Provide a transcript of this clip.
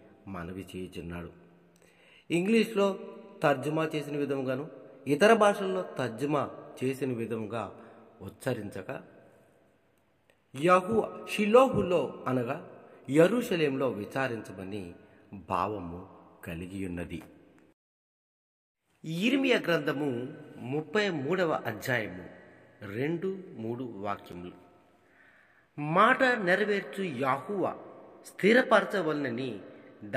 మనవి చేయించున్నాడు ఇంగ్లీష్లో తర్జుమా చేసిన విధముగాను ఇతర భాషల్లో తర్జుమా చేసిన విధముగా ఉచ్చరించక యహు షిలోహులో అనగా యరుషలేంలో విచారించమని భావము కలిగి ఉన్నది ఇర్మియా గ్రంథము ముప్పై మూడవ అధ్యాయము రెండు మూడు వాక్యములు మాట నెరవేర్చు యాహువ స్థిరపరచవలనని